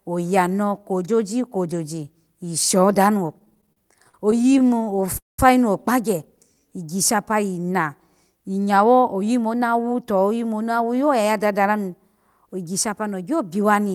oya ni kojoji kojoji yi sho danu oyi mu ofayimu okpangye yigishapa yina inga wo oyimu onawu to onawu ayo ya dudu nu igishapa nogyo biyanu